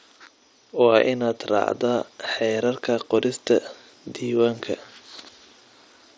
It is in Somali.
Waa inaad raacdaa xeerarka qorista diiwaanka.